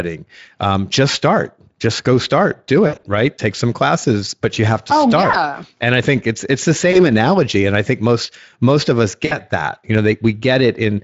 Um, just start just go start, do it, right? Take some classes, but you have to oh, start. Yeah. And I think it's it's the same analogy and I think most most of us get that. You know, they, we get it in